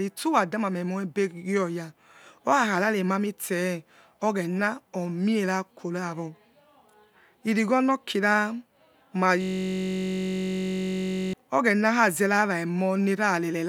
rarisuradamame emoibegioya okhakharemami itse oghena omierakurawo irighor norkira ma yor oghenakha zirara vaemoh nerarerwrah